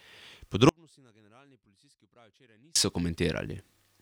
Podrobnosti niso komentirali.